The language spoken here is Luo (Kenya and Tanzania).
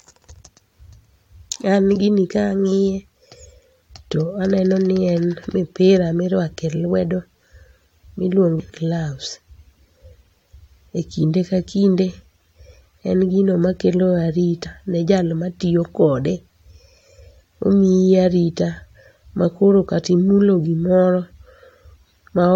An gini ka ang'iye to aneno ni en mpira ma iruako e lwedo miluongo ni gloves. Ekinde ka kinde en gino makelo arita ne jal ma tiyo kode. Omiyi arita makoro kata imulo gimoro maok